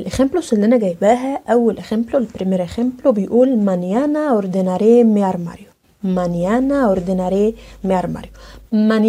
فالاخمبلوس اللي انا جايباها اول اخمبلو البريمير اخمبلو بيقول مانيانا اورديناري مي ارماريو مانيانا اورديناري مي ارماريو مانيانا